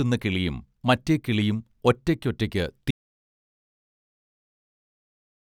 തിന്ന കിളിയും മറ്റേ കിളിയും ഒറ്റയ്ക്കൊറ്റയ്ക്ക്